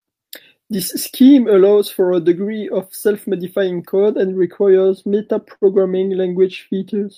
This scheme allows for a degree of self-modifying code and requires metaprogramming language features.